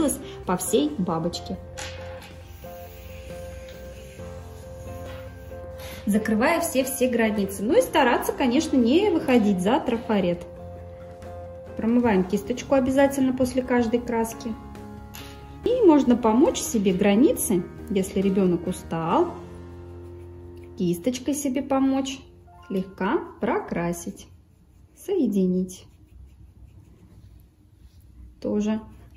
по всей бабочке. закрывая все-все границы. Ну и стараться, конечно, не выходить за трафарет. Промываем кисточку обязательно после каждой краски. И можно помочь себе границы, если ребенок устал, кисточкой себе помочь, слегка прокрасить, соединить тоже